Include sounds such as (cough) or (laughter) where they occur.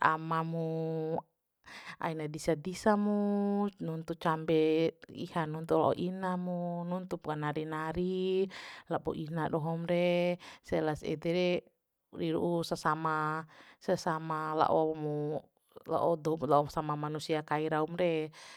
ama mu aina disa disa mu nuntu cambe iha nuntu la'o ina mu nuntu pua nari nari labo ina dohom re selas ede re di ru'u sasama sesama la'o mu (hesitation) la'o dou lao sama manusia kai raum re